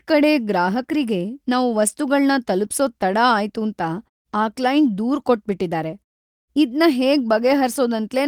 ಕಡೆ ಗ್ರಾಹಕ್ರಿಗೆ ನಾವು ವಸ್ತುಗಳ್ನ ತಲುಪ್ಸೋದ್‌ ತಡ ಆಯ್ತೂಂತ ಆ ಕ್ಲೈಂಟ್‌ ದೂರ್‌ ಕೊಟ್ಬಿಟಿದಾರೆ. ಇದ್ನ ಹೇಗ್ ಬಗೆಹರ್ಸೋದಂತ್ಲೇ